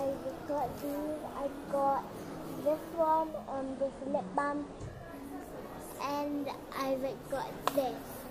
got these. I got this one, um, this lip balm, and I've got this.